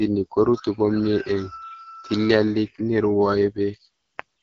korutu komie en ptilialit nerwoe beek